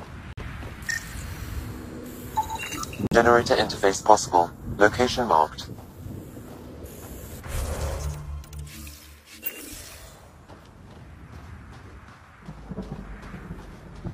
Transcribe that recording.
generator interface possible, location marked.